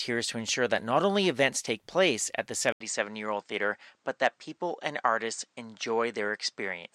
to ensure that not only events take place at the 77 year old theatre, but that people and artists enjoy their experience.